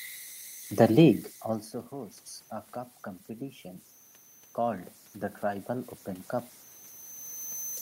The league also hosts a cup competition called the Triball Open Cup.